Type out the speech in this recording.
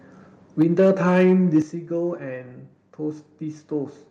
Winter Time Desigual and Tostitos